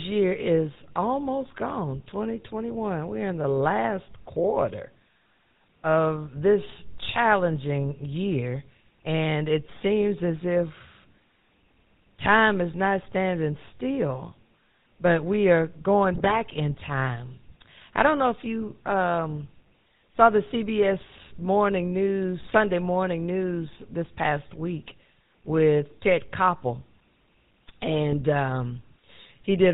year is almost gone, 2021. We're in the last quarter of this challenging year, and it seems as if time is not standing still, but we are going back in time I don't know if you um, saw the CBS morning news, Sunday morning news this past week with Ted Koppel. And um, he did